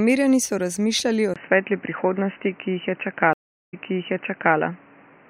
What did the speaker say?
Vznemirjeni so razmišljali o svetli prihodnosti, ki jih je čakala.